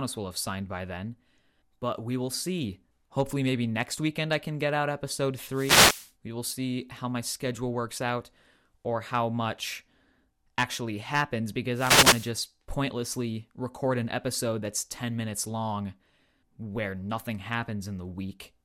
will have signed by then but we will see. Hopefully, maybe next weekend I can get out episode three. We will see how my schedule works out or how much actually happens because I don't want to just pointlessly record an episode that's 10 minutes long where nothing happens in the week.